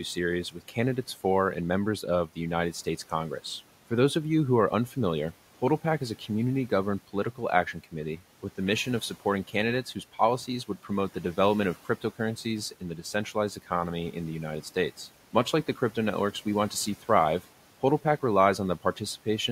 series with candidates for and members of the United States Congress. For those of you who are unfamiliar, HODLPAC is a community governed political action committee with the mission of supporting candidates whose policies would promote the development of cryptocurrencies in the decentralized economy in the United States. Much like the crypto networks we want to see thrive, HODLPAC relies on the participation